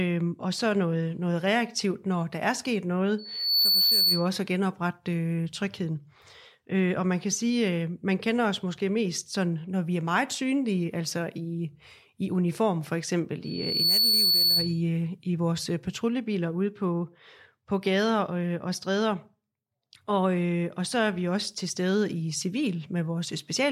øh, og så noget, noget reaktivt, når der er sket noget, så forsøger vi jo også at genoprette øh, trygheden. Øh, og man kan sige, øh, man kender os måske mest, sådan, når vi er meget synlige, altså i, i uniform for eksempel i, øh, i nattelivet, eller i, øh, i vores patruljebiler ude på, på gader øh, og stræder. Og, øh, og så er vi også til stede i civil med vores